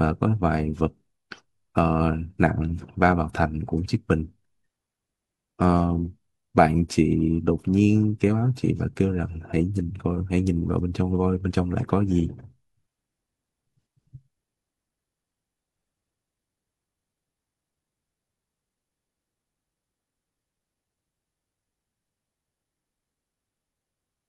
và có vài vật ờ, nặng va vào thành của chiếc bình Ờ, bạn chị đột nhiên kéo áo chị và kêu rằng hãy nhìn coi hãy nhìn vào bên trong coi bên trong lại có gì